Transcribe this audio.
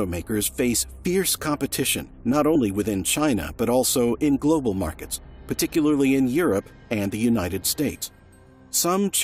automakers face fierce competition not only within China but also in global markets, particularly in Europe and the United States. Some